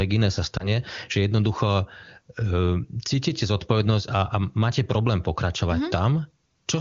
iné sa stane, že jednoducho e, cítite zodpovednosť a, a máte problém pokračovať mm-hmm. tam. Čo